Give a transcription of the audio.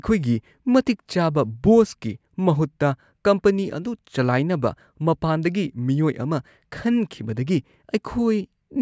ꯑꯩꯈꯣꯏꯒꯤ ꯃꯇꯤꯛ ꯆꯥꯕ ꯕꯣꯁꯀꯤ ꯃꯍꯨꯠꯇ ꯀꯝꯄꯅꯤ ꯑꯗꯨ ꯆꯂꯥꯏꯅꯕ ꯃꯄꯥꯟꯗꯒꯤ ꯃꯤꯑꯣꯏ ꯑꯃ ꯈꯟꯈꯤꯕꯗꯒꯤ ꯑꯩꯈꯣꯏ